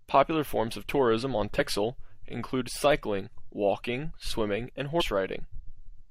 Popular forms of tourism on Texel include cycling, walking, swimming and horse riding.